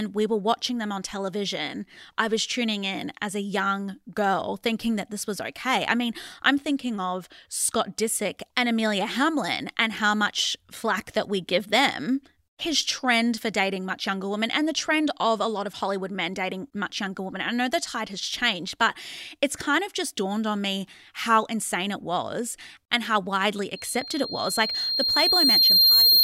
we were watching them on television. I was tuning in as a young girl, thinking that this was okay. I mean, I'm thinking of Scott Disick and Amelia Hamlin and how much flack that we give them his trend for dating much younger women and the trend of a lot of Hollywood men dating much younger women. I know the tide has changed, but it's kind of just dawned on me how insane it was and how widely accepted it was. Like the Playboy Mansion parties